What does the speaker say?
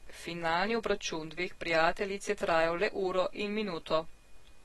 Finalni obračun dveh prijateljic je trajal le uro in minuto.